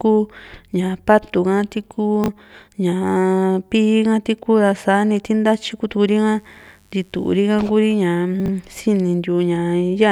kuu ñaa patu ka, ti ku ñaa pí´i ha tiku ra sani ti ntatyi kuri´a ntituri ha Kuri ñaa-m sinintiu ña yaa